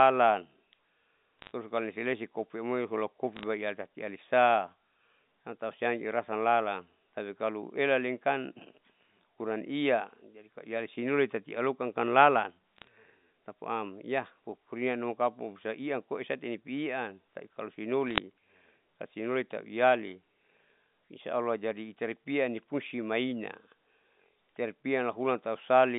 lalalan, terus kalo nilesi lesi kopiamei rulakopi baitati ialisa tausian irasa lalan tapi kalo elalinkam kuran ia jadi kalo ialisinoli tati ia hukan kanlalan tapaam hiaya pupurina nonkapu ialiian koa isati ian tapi kalo sinoli tatisinoli tahu iali isaallah jadi iripia husi maina itari pian lahula tahu sali